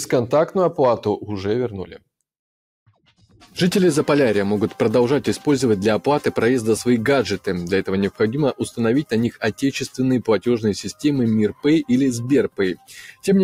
бесконтактную оплату уже вернули. Жители Заполярья могут продолжать использовать для оплаты проезда свои гаджеты. Для этого необходимо установить на них отечественные платежные системы МирПэй или СберПэй. Тем не